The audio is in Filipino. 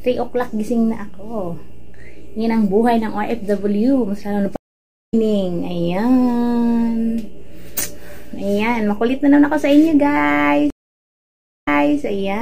3 o'clock gising na ako. Yan ang buhay ng OFW. Mas lalo na pag-opening. Ayan. Ayan. Makulit na naman ako sa inyo, guys.